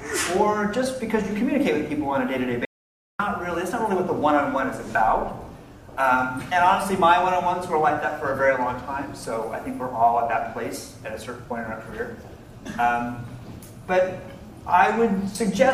or just because you communicate with people on a day-to-day not really, its not really what the one -on -one is about. Um, and honestly, my one-on-ones were like that for a very long time, so I think we're all at that place at a certain point in our career. Um, but I would suggest